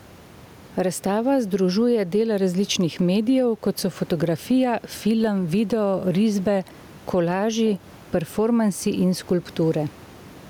Razstava združuje dela različnih medijev, kot so fotografija, film, video, risbe, kolaži, performansi in skulpture.